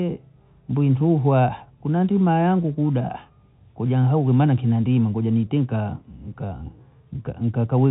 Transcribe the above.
mbwinduhu kuna ndima yangu kuda, kuja nhogo maana kina ndima, ngoja nitwika nika kaweka